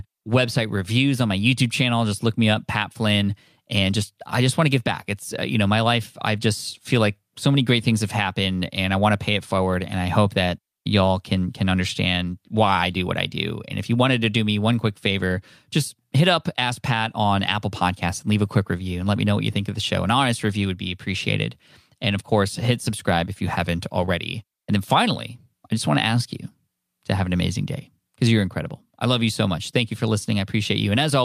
website reviews on my YouTube channel. Just look me up, Pat Flynn. And just, I just want to give back. It's, uh, you know, my life, I just feel like so many great things have happened and I want to pay it forward. And I hope that y'all can can understand why I do what I do. And if you wanted to do me one quick favor, just hit up Ask Pat on Apple Podcasts and leave a quick review and let me know what you think of the show. An honest review would be appreciated. And of course, hit subscribe if you haven't already. And then finally, I just want to ask you to have an amazing day because you're incredible. I love you so much. Thank you for listening. I appreciate you. And as